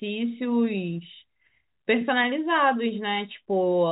exercícios personalizados, né? Tipo,